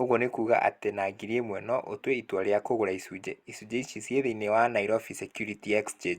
Ũguo nĩ kuuga atĩ na ngiri ĩmwe , no ũtue itua rĩa kũgũra icunjĩ. Icunjĩ ici ci thĩinĩ wa Nairobi Securities Exchange.